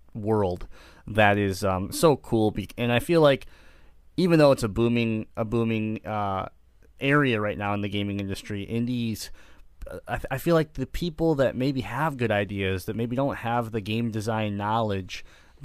world, that is um, so cool. Be- and I feel like even though it's a booming a booming uh, area right now in the gaming industry, indies. I, I feel like the people that maybe have good ideas, that maybe don't have the game design knowledge,